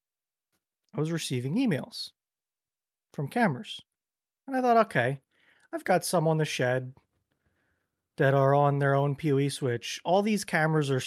I was receiving emails from cameras. And I thought, okay, I've got some on the shed that are on their own PoE switch. All these cameras are